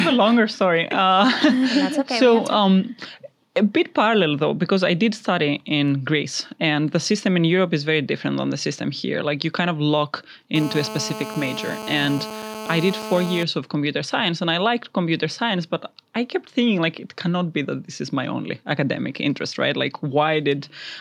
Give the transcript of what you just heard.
of a longer story. Uh, That's okay. So, um, a bit parallel though because i did study in greece and the system in europe is very different than the system here like you kind of lock into a specific major and i did four years of computer science and i liked computer science but i kept thinking like it cannot be that this is my only academic interest right like why did